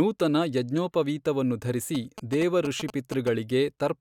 ನೂತನ ಯಜ್ಞೋಪವೀತವನ್ನು ಧರಿಸಿ ದೇವಋಷಿಪಿತೃಗಳಿಗೆ ತರ್ಪಣ